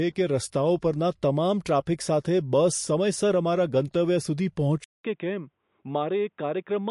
કે રસ્તાઓ પરના તમામ ટ્રાફિક સાથે બસ સમયસર અમારા ગંતવ્ય સુધી પહોંચશે કે કેમ. મારે એક કાર્યક્રમમાં